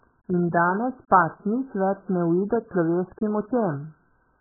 In danes pač nič več ne uide človeškim očem!